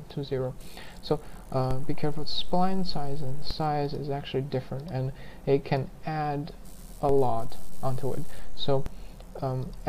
to 0 so uh, be careful spline size and size is actually different and it can add a lot onto it so um,